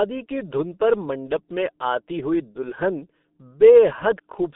शादी की धुन पर मंडप में आती हुई दुल्हन बेहद